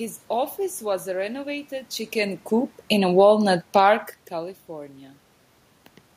His office was a renovated chicken coop in Walnut Park, California.